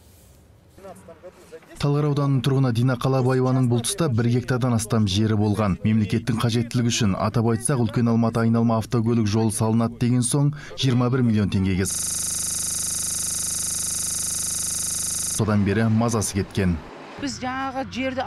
талғар ауданының тұрғыны дина қалабаеваның бұл тұста бір гектардан астам жері болған мемлекеттің қажеттілігі үшін атап айтсақ үлкен алматы айналма автокөлік жолы салынады деген соң 21 миллион теңгеге содан бері мазасы кеткен біз жаңағы жерді